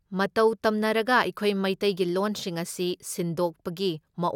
ꯃꯇꯧ ꯇꯝꯅꯔꯒ ꯑꯩꯈꯣꯢ ꯃꯩꯇꯩꯒꯤ ꯂꯣꯟꯁꯤꯡ ꯑꯁꯤ ꯁꯤꯟꯗꯣꯛꯄꯒꯤ